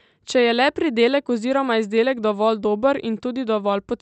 Če je le pridelek oziroma izdelek dovolj dober in tudi dovolj